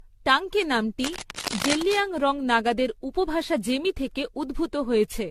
টাংকি নামটি জেলিয়াংরং নাগাদের উপভাষা জেমি থেকে উদ্ভূত হয়েছে।